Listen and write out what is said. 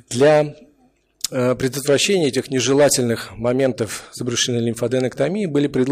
Для э, предотвращения этих нежелательных моментов забрюшинной лимфоденэктомии были